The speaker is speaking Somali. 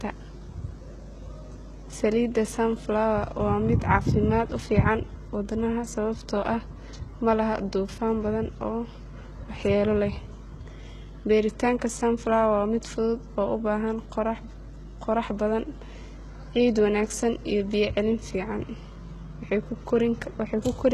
Saliidda sunflower waa mid caafimaad u fiican wadnaha sababtoo ah ma laha dufan badan oo waxyeello leh. Beeritaanka sunflower waa mid fudud oo u baahan qorrax badan, ciid wanaagsan, iyo biyo celin fiican. Waxay ku kori